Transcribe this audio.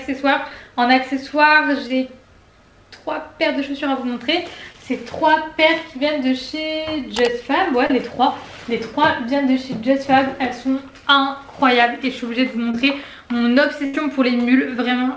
accessoires. En accessoires j'ai trois paires de chaussures à vous montrer. Ces trois paires qui viennent de chez Justfab. Ouais, les trois. Les trois viennent de chez Justfab. Elles sont incroyables et je suis obligée de vous montrer mon obsession pour les mules. Vraiment,